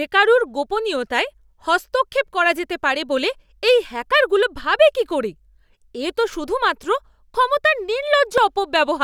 কারুর গোপনীয়তায় হস্তক্ষেপ করা যেতে পারে বলে এই হ্যাকারগুলো ভাবে কি করে? এ তো শুধুমাত্র ক্ষমতার নির্লজ্জ অপব্যবহার!